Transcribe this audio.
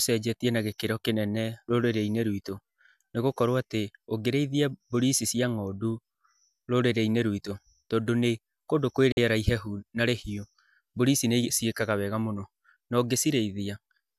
ũcenjetie na gĩkĩro kĩnene rũrĩrĩ-inĩ rwitũ. Nĩ gũkorwo atĩ ũngĩrĩithia mbũri ici cia ngondu rũrĩrĩ-ini rwitũ, tondu nĩ kũndũ kwĩ riera ihehu na rĩhiũ, mbũri ici nĩ ciĩkaga wega muno. Na ũngĩcirĩithia,